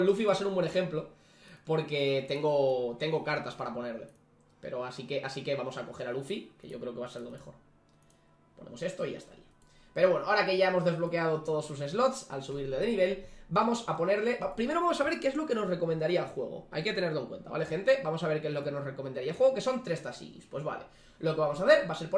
Luffy va a ser un buen ejemplo, porque tengo, tengo cartas para ponerle. Pero así que, así que vamos a coger a Luffy, que yo creo que va a ser lo mejor. Ponemos esto y ya está. Pero bueno, ahora que ya hemos desbloqueado todos sus slots al subirle de nivel, vamos a ponerle... Primero vamos a ver qué es lo que nos recomendaría el juego. Hay que tenerlo en cuenta, ¿vale, gente? Vamos a ver qué es lo que nos recomendaría el juego, que son tres tasigis. Pues vale, lo que vamos a hacer va a ser